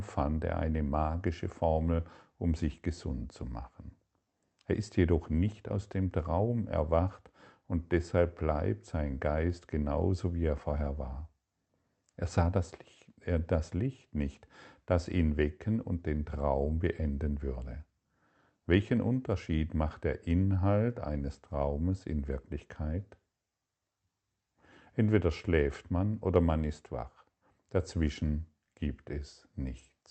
fand er eine magische Formel, um sich gesund zu machen. Er ist jedoch nicht aus dem Traum erwacht und deshalb bleibt sein Geist genauso, wie er vorher war. Er sah das Licht, äh, das Licht nicht, das ihn wecken und den Traum beenden würde. Welchen Unterschied macht der Inhalt eines Traumes in Wirklichkeit? Entweder schläft man oder man ist wach. Dazwischen gibt es nichts.